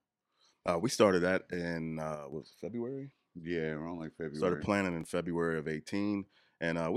Uh, we started that in, uh, was February? Yeah, around like February. Started planning in February of 18. And uh,